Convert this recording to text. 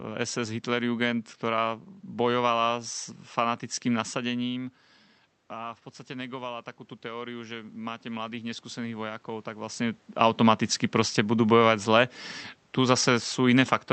SS e, Hitlerjugend, ktorá bojovala s fanatickým nasadením a v podstate negovala takú tú teóriu, že máte mladých neskúsených vojakov, tak vlastne automaticky proste budú bojovať zle tu zase sú iné faktory,